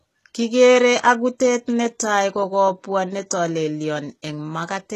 Kikeere agutet netaa ko kabwaa netolelyon eng' makatet